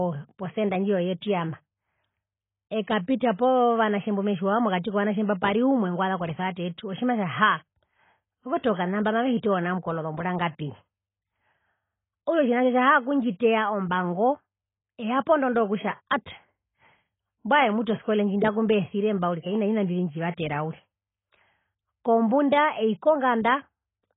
center ndji yo yetuyamaekapita povanatje mbumetjiwa pokati kovanatje mbo pari umwe ngwaza koresevate yetu otjimatja haa vakwetu okanamba mavehiti o namcol ozombura ngapi okutja otjina tjo tjahaa kundjiteya ombango eya pondondo yokutja at mbwae mutu oskole ndji nandaku mbeesire mba uriri kaina vina mbindjivatera uriri, kombunda ei konganda